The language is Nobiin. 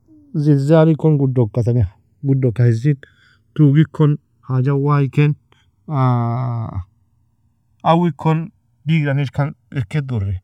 Zilzali kon gudoka hizin toog ikon hajag waiken awikon digdangikan irkig duri.